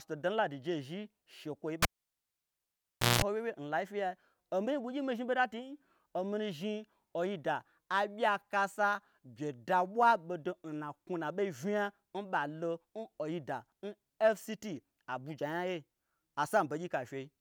pasto danladi jezhi shekwoyi ba ho wyeiwyei n laifyiyai omii ɓugyi n mi zhni ɓodai tunyi ominu zhni oida aɓyiakasa byeda ɓwa ɓodo n naknwunu'aɓei vnya n ɓalo n oida n fct abuja nya ye asambegyika n fyei